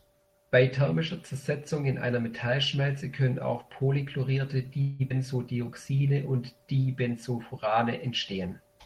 Bei thermischer Zersetzung in einer Metallschmelze können auch polychlorierte Dibenzodioxine und Dibenzofurane entstehen.